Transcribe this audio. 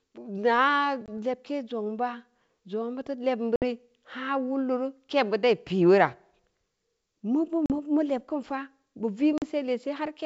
naa lebke zong ba, zongna muteu lebm beeri, haaa wulleu ru ke’em bid da’i pii weura. Beun mu leb kin faa, bu vi’mu se, lee se, har